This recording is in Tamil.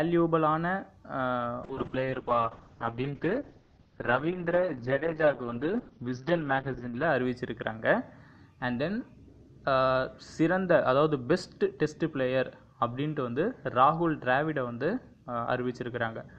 வேல்யூபிளான ஒரு பிளேயர்ப்பா அப்படின்ட்டு ரவீந்திர ஜடேஜாவுக்கு வந்து விஸ்டன் மேகசினில் அறிவிச்சிருக்கிறாங்க அண்ட் தென் சிறந்த அதாவது பெஸ்ட் டெஸ்ட் பிளேயர் அப்படின்ட்டு வந்து ராகுல் டிராவிடை வந்து அறிவிச்சிருக்கிறாங்க